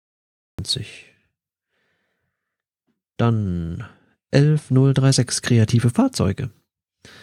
Dann 11036 kreative Fahrzeuge.